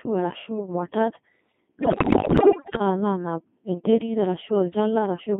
ashu imuatat, naa kuna masaa naanap enterit, arashu olchala, arashu